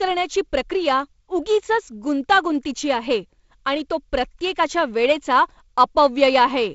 करण्याची प्रक्रिया उगीचच गुंतागुंतीची आहे आणि तो प्रत्येकाच्या वेळेचा अपव्यय आहे.